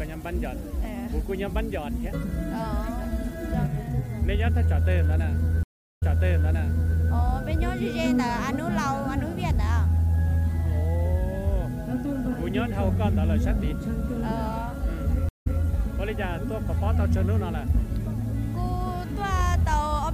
có nhóm bánh giò ờ. bố cô nhóm bánh giò thế ờ nên nhau thay trò tên đó nè ồ bên nhau gì chị là ăn uống lâu ăn uống việt à ồ bố nhóm thâu con đó là sát đi ờ ลยจะตัวปะป๊อตเอาชิญนู่นน่นแหละกูตัวเตาเอา